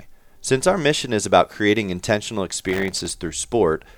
Since our mission is about creating intentional experiences through sport